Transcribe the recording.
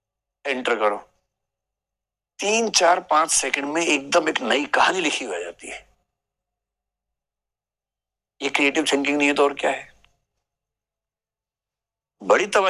enter करो तीन चार पांच सेकंड में एकदम एक नई कहानी लिखी हो जाती है ये क्रिएटिव थिंकिंग नहीं है तो और क्या है बड़ी तबाही